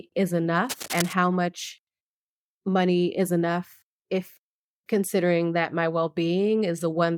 is enough and how much money is enough if considering that my well being is the one